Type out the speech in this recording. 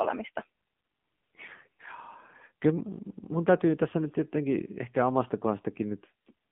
olemista. Kyllä mun täytyy tässä nyt jotenkin ehkä omasta kohdastakin nyt